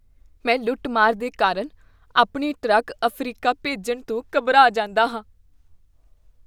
ਮੈਂ ਲੁੱਟ ਮਾਰ ਦੇ ਕਾਰਨ ਆਪਣੇ ਟਰੱਕ ਅਫ਼ਰੀਕਾ ਭੇਜਣ ਤੋਂ ਘਬਰਾ ਜਾਂਦਾ ਹਾਂ